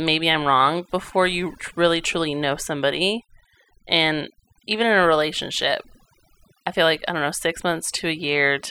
maybe I'm wrong, before you really truly know somebody, and even in a relationship, I feel like I don't know six months to a year